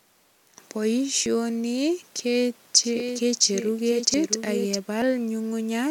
Boisioni kecheru ketit ak kebal nyungunyat